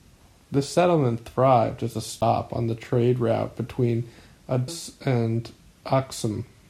The settlement thrived as a stop on the trade route between Adulis and Aksum.